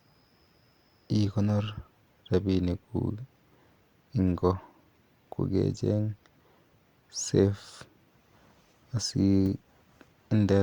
che murenik kokiiben wallets anan kotit ih ko en kwanyik kokinda kabetisiek. Ko kochang kewelutik amuun ki o chorset